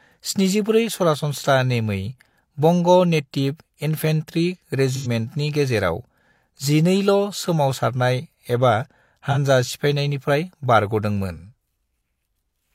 74 सरासनस्रा नेमै बंग' नेटिव इन्फैंट्री रेजिमेंटफोरनि गेजेराव, जिनैल' सोमाव सारनाय एबा हानजा सिफायनाय निफ्राय बारग'दों मोन।